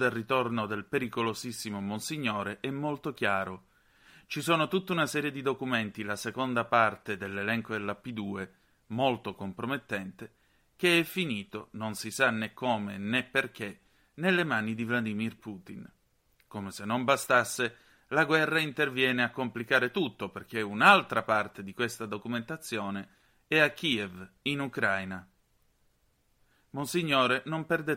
del ritorno del pericolosissimo Monsignore è molto chiaro. Ci sono tutta una serie di documenti, la seconda parte dell'elenco della P2, molto compromettente, che è finito, non si sa né come né perché, nelle mani di Vladimir Putin. Come se non bastasse, la guerra interviene a complicare tutto perché un'altra parte di questa documentazione è a Kiev, in Ucraina. Monsignore non perde